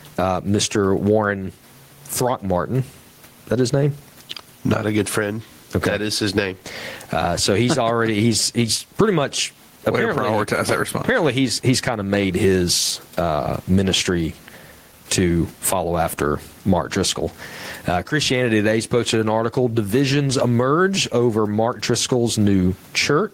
uh, Mr. Warren Throckmorton. Is that his name? Not a good friend. Okay, that is his name. Uh, so he's already he's he's pretty much apparently prioritize that response. Apparently he's he's kind of made his uh, ministry to follow after Mark Driscoll. Uh, Christianity Today's posted an article: "Divisions emerge over Mark Driscoll's new church."